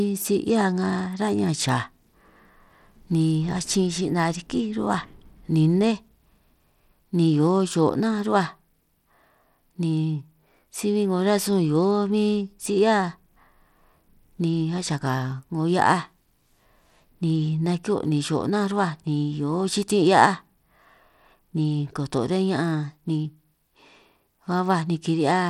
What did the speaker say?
si 'hiá nga ra'ñan xaj ni achin xi'na rikí ruhuaj, ni nné ni hio xo' naán ruhuaj ni si bin 'ngo rasun hio bin si 'hiá ni achaka 'ngo hia'aj, ni nanj ki'hio' ni xo' nanj ruhuáj ni hio xitin' hia'aj ni koto' riñan ña'an ni ba baj ni kiri'hia